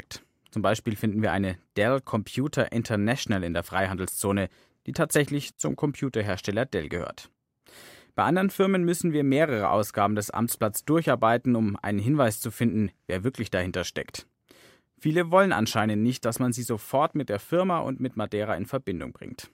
steckt. Zum Beispiel finden wir eine Dell Computer International in der Freihandelszone, die tatsächlich zum Computerhersteller Dell gehört. Bei anderen Firmen müssen wir mehrere Ausgaben des Amtsblatts durcharbeiten, um einen Hinweis zu finden, wer wirklich dahinter steckt. Viele wollen anscheinend nicht, dass man sie sofort mit der Firma und mit Madeira in Verbindung bringt.